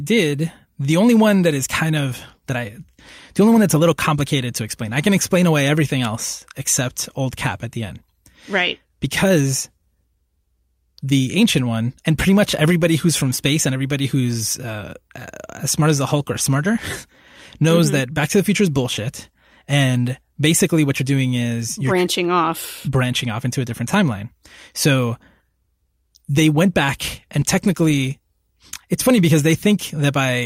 did, the only one that is kind of that I, the only one that's a little complicated to explain. I can explain away everything else except old Cap at the end. Right. Because the ancient one, and pretty much everybody who's from space and everybody who's uh, uh as smart as the Hulk or smarter, knows mm-hmm. that Back to the Future is bullshit. And basically, what you're doing is you're branching off, branching off into a different timeline. So they went back and technically, it's funny because they think that by